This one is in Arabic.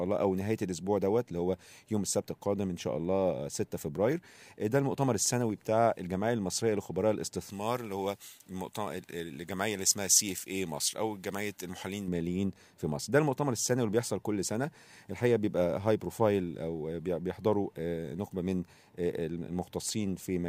الله او نهايه الاسبوع دوت اللي هو يوم السبت القادم ان شاء الله 6 فبراير ده المؤتمر السنوي بتاع الجمعيه المصريه لخبراء الاستثمار اللي هو الجمعيه اللي اسمها سي اف اي مصر او جمعيه المحللين الماليين في مصر ده المؤتمر السنوي اللي بيحصل كل سنه الحقيقه بيبقى هاي بروفايل او بيحضروا نخبه آه، من آه، المختصين في